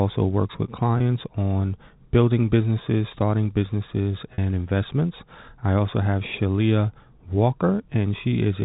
also works with clients on building businesses, starting businesses, and investments. I also have Shalia Walker, and she is a